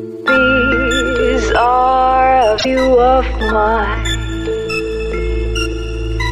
These are few of my